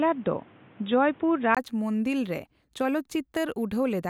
ᱫᱚ ᱡᱚᱭᱯᱩᱨ ᱨᱟᱡ ᱢᱚᱱᱫᱤᱞᱨᱮ ᱪᱚᱞᱚᱠᱪᱤᱛᱟᱹᱨ ᱩᱰᱟᱹᱣ